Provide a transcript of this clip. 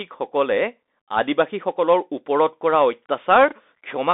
উপনিবেশিকসকলে আদিবাসীসকলৰ ওপৰত কৰা অত্যাচাৰ ক্ষমা